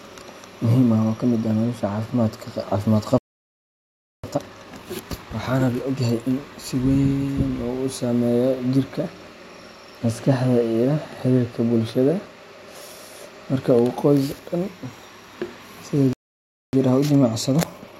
muhiim ah oo ka mid ah nolosha caafimaad qabta, waxaana la og yahay inuu si weyn u saameeyo jirka, maskaxda iyo xiriirka bulshada. Marka uu qoys dhan si wadajir ah u jimicsado,